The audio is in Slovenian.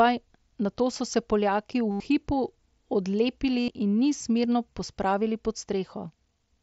nato so se Poljaki v hipu odlepili in niz mirno pospravili pod streho.